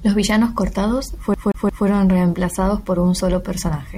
Los villanos cortados fueron reemplazados por un solo personaje,